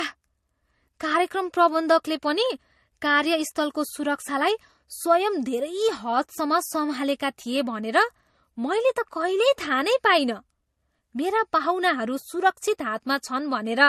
कार्यक्रम प्रबन्धकले पनि कार्यस्थलको सुरक्षालाई स्वयं धेरै हदसम्म सम्हालेका थिए भनेर मैले त कहिल्यै थाहा नै पाइनँ! मेरा पाहुनाहरू सुरक्षित हातमा छन् भनेर